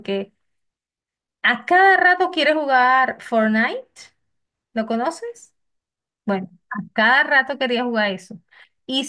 porque a cada rato quiere jugar Fortnite. ¿Lo conoces? Bueno, a cada rato quería jugar eso. Y